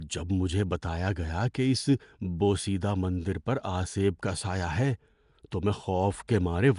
‏جب مجھے بتایا گیا کہ اس بوسیدہ مندر پر آسیب کا سایہ ہے تو میں خوف کے مارے